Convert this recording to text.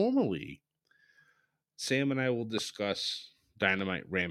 normally, Sam and I will discuss Dynamite